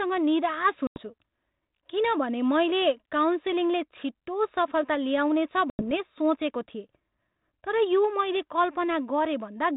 निराश हुन्छु किनभने मैले काउन्सिलिङले छिटो सफलता ल्याउनेछ भन्ने सोचेको थिएँ, तर यो मैले कल्पना गरेभन्दा